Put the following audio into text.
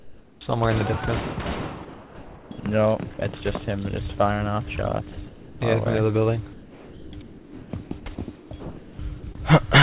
Somewhere in the distance. No, it's just him just firing off shots. Yeah, in the other building.